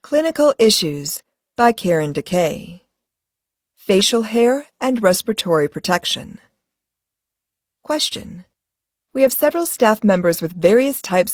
Clinical Issues by Karen DeKay. Facial Hair and Respiratory Protection. Question We have several staff members with various types